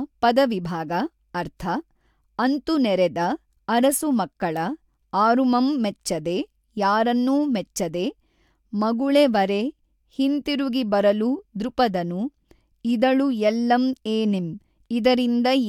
ಪದವಿಭಾಗ ಅರ್ಥ ಅಂತು ನೆರೆದ ಅರಸುಮಕ್ಕಳ ಆರುಮಂ ಮೆಚ್ಚದೆ ಯಾರನ್ನೂ ಮೆಚ್ಚದೆ ಮಗುೞೆ ವರೆ ಹಿಂತಿರುಗಿಬರಲು ದ್ರುಪದನು ಇದಳು ಎಲ್ಲಮ್ ಏನಿಂ ಇದರಿಂದ